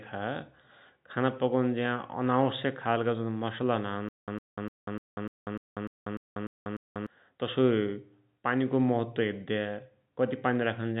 लेखा खाना पकुन्ज्या जो अनावश्यक खालका मसला हुनान् तसोइ पानीको महत्व हेद्या, कति पानी राखुन्ज्या